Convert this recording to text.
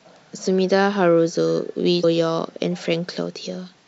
Sumida Haruzo Wee Yaw and Frank Cloutier